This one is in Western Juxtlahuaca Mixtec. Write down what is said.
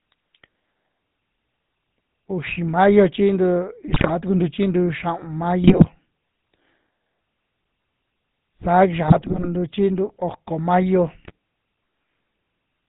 uxi mayo chiintu xii tukuntu chiintu xia'un mayo, saa kiya tukuntu chiintu oko mayo,